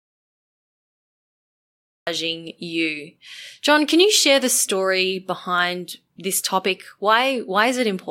are sabotaging you? John, can you share the story behind this topic? Why, why is it